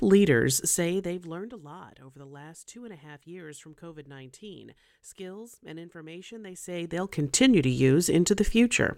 leaders say they've learned a lot over the last two and a half years from COVID 19, skills and information they say they'll continue to use into the future.